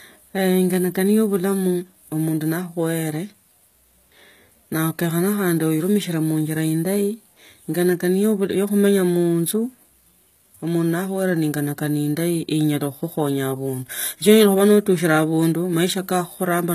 enganikani yabulamu mundu nakhuboele nauka khandi winimishila muinjila indayi inganikani ya khumenya munzu omundu nakhubolane engani kani endayi enyala khukhonya abundu sionyala khuba notushile abundu maisha ka khachuramba